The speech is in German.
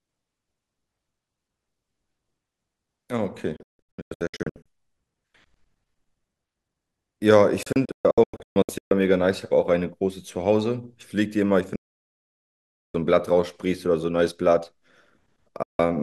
Ah, okay. Ja, sehr schön. Ja, ich finde äh, auch die Monstera mega nice. Ich habe auch eine große zu Hause. Ich pflege die immer. Ich finde so ein Blatt raussprießt oder so ein neues Blatt. Äh,